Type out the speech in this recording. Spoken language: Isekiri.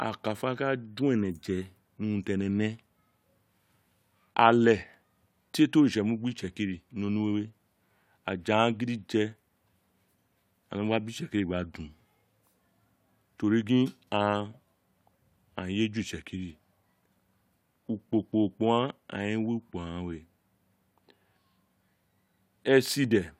a ka fe ka dun ene je ni urun ti ene ne ale tie ti oritse mu gbi ene mu gbi itsekiri ni onuwewe aja gheen gidije aghaan me gha bo itsekiri gba dun to ri gin aghan aghan yeju itsekiri ukpo kporo kporo ghaan aghaan owunre wu ukpo ghaan esi de